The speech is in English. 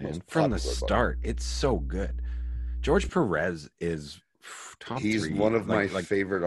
man. From the start, book. it's so good. George mm. Perez is top. He's three. one of like, my like, favorite